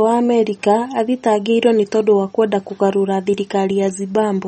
wa Amerika nĩ athitangĩrũo nĩ tondu wa kuenda kũgarũra thirikari ya Zimbabwe"